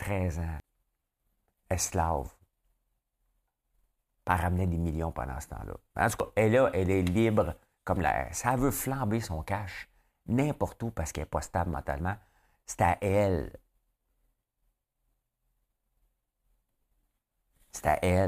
13 ans, euh, esclave. Elle ramenait des millions pendant ce temps-là. En tout cas, elle, là, elle est libre comme l'air. Ça veut flamber son cash n'importe où parce qu'elle n'est pas stable mentalement. C'est à elle. C'est à elle.